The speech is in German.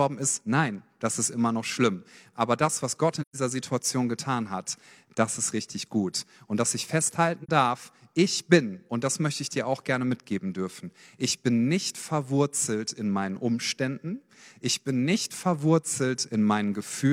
ist? Nein, das ist immer noch schlimm. Aber das, was Gott in dieser Situation getan hat, das ist richtig gut. Und dass ich festhalten darf, ich bin, und das möchte ich dir auch gerne mitgeben dürfen, ich bin nicht verwurzelt in meinen Umständen, ich bin nicht verwurzelt in meinen Gefühlen,